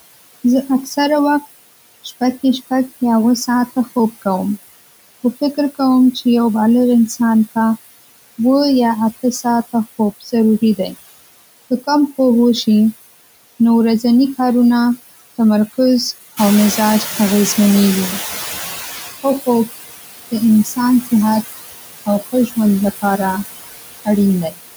زه اکثره وقت شپه کې ۶ یا ۷ ساعته خوب کوم. خو فکر کوم چې یو بالغ انسان ته ۷ یا ۸ ساعته خوب ضروري دی. که کم خوب وشي، نو ورځني کارونه، تمرکز او مزاج اغېزمنېږي. ښه خوب د انسان صحت او ښه ژوند لپاره اړین دی.